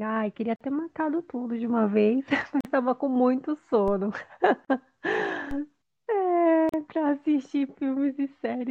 Ai, queria ter matado tudo de uma vez, mas tava com muito sono. É, pra assistir filmes e séries